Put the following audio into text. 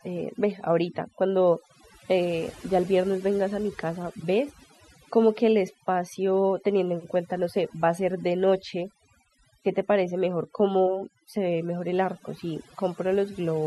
eh, ves, ahorita, cuando eh, ya el viernes vengas a mi casa, ves como que el espacio, teniendo en cuenta, no sé, va a ser de noche, ¿qué te parece mejor? ¿Cómo se ve mejor el arco? Si compro los globos